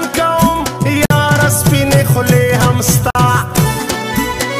stop.